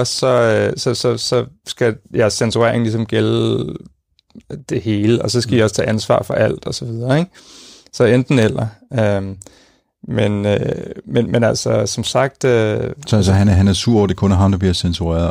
også så, øh, så, så, så skal ja, censurering ligesom gælde det hele, og så skal I mm. også tage ansvar for alt, og så videre, ikke? Så enten eller. Øhm, men, øh, men, men altså, som sagt... Øh, så altså, han, er, han er sur over, det kun er ham, der bliver censureret,